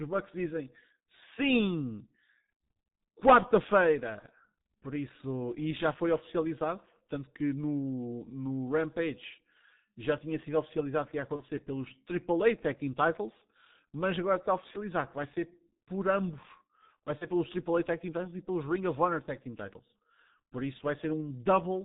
Bucks dizem, sim, quarta-feira, por isso, e já foi oficializado, tanto que no, no Rampage já tinha sido oficializado que ia acontecer pelos AAA Tag Team Titles, mas agora está oficializado que vai ser por ambos, vai ser pelos AAA Tag Team Titles e pelos Ring of Honor Tag Team Titles. Por isso vai ser um double